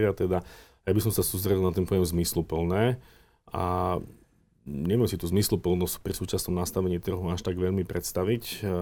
teda ja by som sa sústredil na ten pojem zmysluplné a nemusí si tú zmysluplnosť pri súčasnom nastavení trhu až tak veľmi predstaviť